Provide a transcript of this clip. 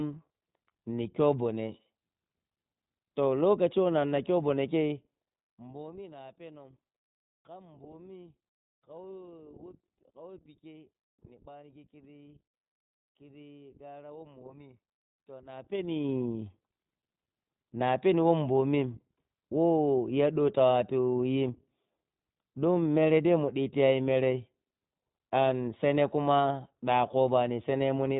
ni kyow bonneh, to lokachi wo ni wanna kyow bonneh jyeyi, mboni napenom, kha mbomi kha wo pikkyeyi ni banishi kill kithi gara wo mbomi to na peni na peni whon mbomim woyaɗho ta watuyim don mere dai muditiyayi merei and sene kuma dha kobani senemunni